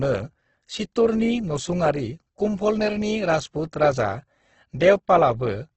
चित्तौड़नि नसुङारि कुम्भलनेरनि राजपुत राजा देवपालआबो